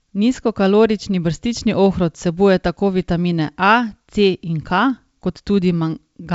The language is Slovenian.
Nizkokalorični brstični ohrovt vsebuje tako vitamine A, C in K kot tudi mangan,